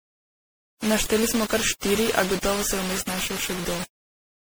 Našteli smo kar štiri, a gotovo se je vmes našel še kdo.